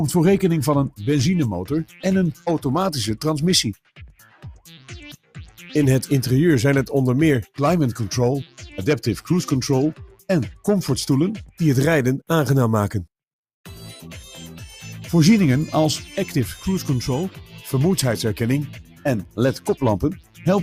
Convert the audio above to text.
komt voor rekening van een benzinemotor en een automatische transmissie. In het interieur zijn het onder meer climate control, adaptive cruise control en comfortstoelen die het rijden aangenaam maken. Voorzieningen als active cruise control, vermoeidheidsherkenning en LED-koplampen helpen